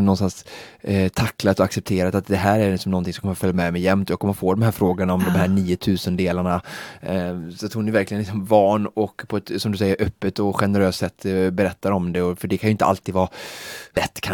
någonstans eh, tacklat och accepterat att det här är liksom någonting som kommer att följa med mig jämt. Jag kommer att få de här frågorna om ja. de här 9000 ah. delarna. Eh, så att hon är verkligen liksom van och på ett, som du säger, öppet och generöst sätt eh, berättar om det. Och, för det kan ju inte alltid vara, lätt